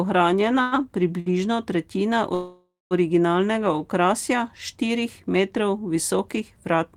ohranjena približno tretjina originalnega okrasja štirih metrov visokih vratnih